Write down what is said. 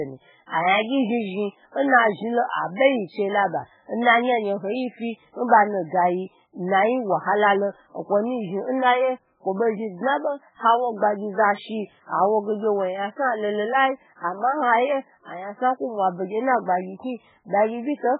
yagyi zhi zhi na zhn yo abe yi chei labe nna yaho yaho yi fi banu gayi nayi wahalalo kwo nu zhn naye kwoba zhn dnaba agye gbagyi za shi awoge wo ya sna lolo layi ance nhayiye ayusna ku mwa be gye ne gbagyi kni gbagyi bi to